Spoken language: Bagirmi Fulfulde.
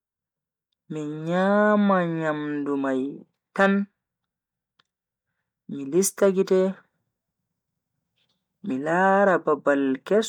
mi nyama nyamdu mai tan mi lista gite mi lara babal kesum